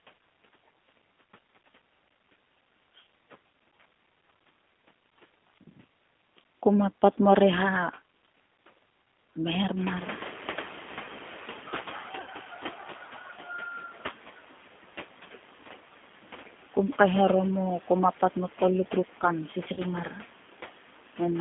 kuma pat mo reha kmeher mar kum kaehaerom o kuma pat mang o tgoluk ruk kam sisrim ma enang